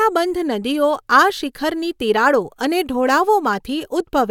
સંખ્યાબંધ નદીઓ આ શિખરની તિરાડો અને ઢોળાવોમાંથી ઉદ્ભવે